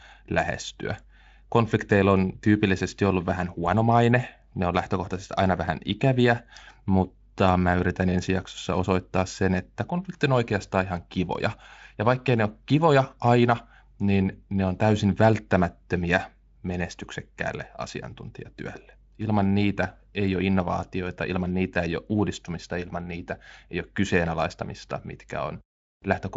lähestyä. Konflikteilla on tyypillisesti ollut vähän huonomaine, ne on lähtökohtaisesti aina vähän ikäviä, mutta mä yritän ensi jaksossa osoittaa sen, että konfliktit on oikeastaan ihan kivoja. Ja vaikkei ne ole kivoja aina, niin ne on täysin välttämättömiä menestyksekkäälle asiantuntijatyölle. Ilman niitä ei ole innovaatioita, ilman niitä ei ole uudistumista, ilman niitä ei ole kyseenalaistamista, mitkä on